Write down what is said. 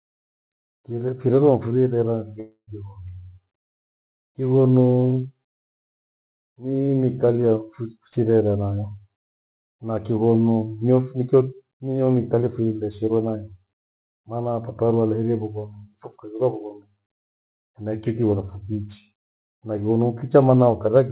Kire fira niphurie ikighera kighonu. Kighonu ni miikalie hafu chirera nayo na kighonu niyofuitori niyo miikalie vueshivona nae. Maana papa luararie voghonu fofugha ruariwe iha voghonu henaicho kighonu fukiichi naio nokichaa mana ukarera